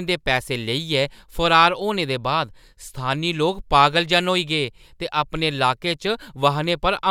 दे पैसे लेइयै फरार होने दे बाद स्थानी लोक पागल जन होई गे ते अपने लाके च वाहनें पर